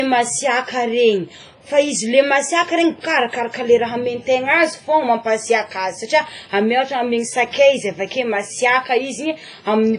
masiàka regny fa izy le masiàka regny ka arakaraka le raha amentegna azy fogna mampasiàka azy satria ame- ohatra amegny sakay izy avake masiàka izigne amy